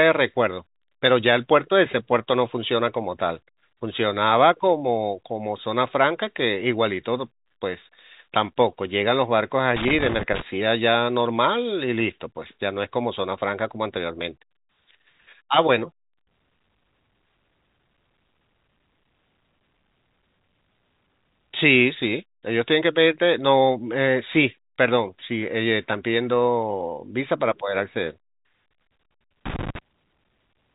de recuerdo, pero ya el puerto, ese puerto no funciona como tal. Funcionaba como, como zona franca, que igualito, pues tampoco. Llegan los barcos allí de mercancía ya normal y listo, pues ya no es como zona franca como anteriormente. Ah, bueno, sí, sí, ellos tienen que pedirte, no, eh, sí, perdón, sí, eh, están pidiendo visa para poder acceder.